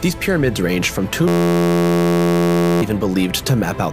These pyramids range from tombs even believed to map out